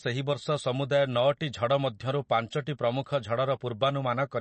ସେହି ବର୍ଷ ସମୁଦାୟ ନଅଟି ଝଡ଼ ମଧ୍ୟରୁ ପାଞ୍ଚଟି ପ୍ରମୁଖ ଝଡ଼ର ପୂର୍ବାନୁମାନ